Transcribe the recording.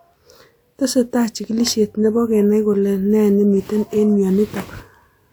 Tesetai chigilishet nebo kenai kole ne nemitei eng' mionitok